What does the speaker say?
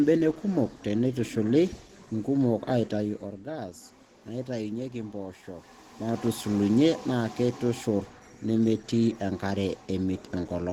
mbenek kumok teneitushuli nkumok aaitayu orgaas naaitaunyeki mpoosho naatusulunye naa keitushurr nemitiki enkare emit enkolong.